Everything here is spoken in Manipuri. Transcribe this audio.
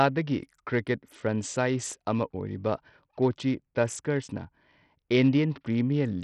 ꯀꯦꯔꯂꯥꯗꯒꯤ ꯀ꯭ꯔꯤꯀꯦꯠ ꯐ꯭ꯔꯥꯟꯆꯥꯏꯖ ꯑꯃ ꯑꯣꯏꯔꯤꯕ ꯀꯣꯆꯤ ꯇꯁꯀꯔꯁꯅ ꯏꯟꯗꯤꯌꯟ ꯄ꯭ꯔꯤꯃꯤꯌꯔ